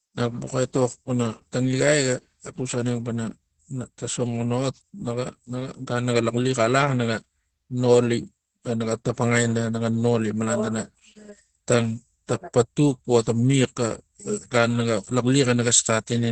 Nak buk etox pana tang igai ga- ga xus aneng pana ta sombuxan ot naga naga gan naga laxliax alax. Naga noli gan naga tapangai ina naga noli malang tana tang patuk vo tang miax ga gan nagan laxliax e naga stat ini